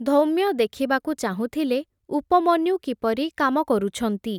ଧୌମ୍ୟ ଦେଖିବାକୁ ଚାହୁଁଥିଲେ ଉପମନ୍ୟୁ କିପରି କାମ କରୁଛନ୍ତି ।